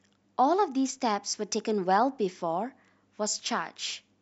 all of these steps were taken well before was charge